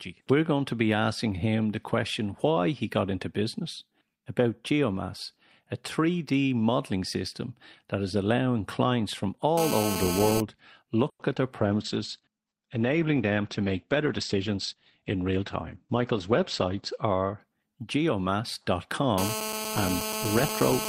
We're going to be asking him the question why he got into business, about Geomaus, a 3D modeling system that is allowing clients from all over the world look at their premises, enabling them to make better decisions in real time. Michael's websites are geomaus.com and